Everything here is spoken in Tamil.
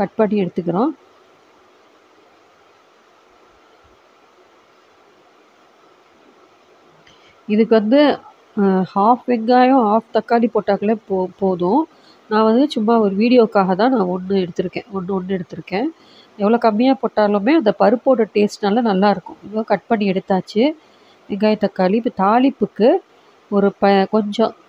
கட் பண்ணி எடுத்துக்கிறோம் இதுக்கு வந்து ஹாஃப் வெங்காயம் ஆஃப் தக்காளி போட்டாக்களே போ போதும் நான் வந்து சும்மா ஒரு வீடியோக்காக தான் நான் ஒன்று எடுத்திருக்கேன் ஒன்று ஒன்று எடுத்திருக்கேன் எவ்வளோ கம்மியாக போட்டாலுமே அந்த பருப்போட டேஸ்ட்னால நல்லாயிருக்கும் இவ்வளோ கட் பண்ணி எடுத்தாச்சு வெங்காய தக்காளி இப்போ தாளிப்புக்கு ஒரு ப கொஞ்சம்